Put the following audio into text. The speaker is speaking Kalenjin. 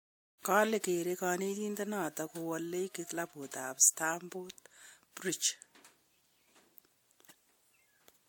Kale gere kanetindet noto kowale klabuit ab Stamford Bridge